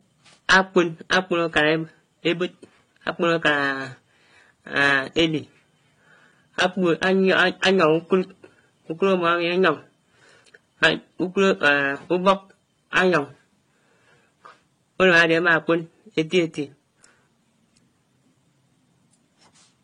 ákpòn ákpòn ákán èbòd ákpòn ákán èdi, ákpòn, áyong áyòng ukòd ámò ámi áyòng ukòd ubòk áyòng unàm ádè ámákpòn èti-éti